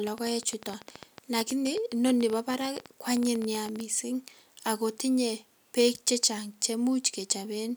lokoe chuton lakini inoni bo barak kwanyiny nea mising akoo tinyee beek chechang cheimuch kechoben